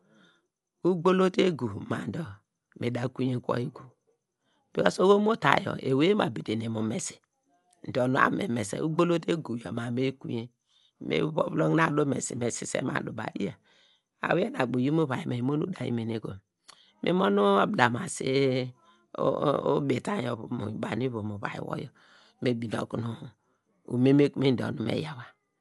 Ugbolo te egu ma dor mo da yi kunye ku wor oho nu mu ta yor ewey ema bedene mu umesi dor nu abo nu mese, ugbolo te egu baw me yi kunye nu vovulogne adu umesi me sise mu adu baw eeya awiye na kpei uyi mu uvai me, imo nu udayi mene kom, nu mon nu oblamasi ubitainy ovu mu nu ivom uvai wo, me bine okunu umemekumen dor mi yaw wa,